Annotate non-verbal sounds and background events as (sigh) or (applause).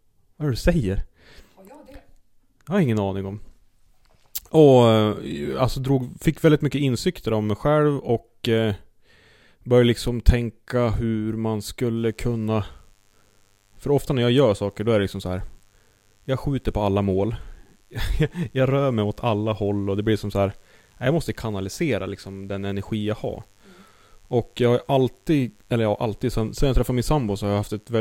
Vad är det du säger? Jag har ingen aning om. Och eh, alltså drog, fick väldigt mycket insikter om mig själv och eh, började liksom tänka hur man skulle kunna... För ofta när jag gör saker då är det liksom så här. Jag skjuter på alla mål. (laughs) jag rör mig åt alla håll och det blir som så här. Jag måste kanalisera liksom den energi jag har. Och jag har alltid, eller jag har alltid, sen, sen jag träffade min sambo så har jag haft ett väldigt